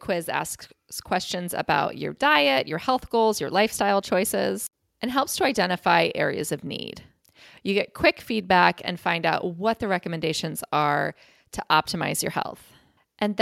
quiz asks questions about your diet, your health goals, your lifestyle choices, and helps to identify areas of need. You get quick feedback and find out what the recommendations are to optimize your health. And